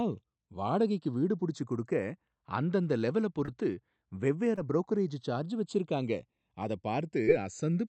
வாடகைக்கு வீடு புடிச்சு குடுக்க அந்தந்த லெவல பொறுத்து வெவ்வேற புரோக்கரேஜ் சார்ஜ் வச்சிருக்காங்க, அத பார்த்து அசந்து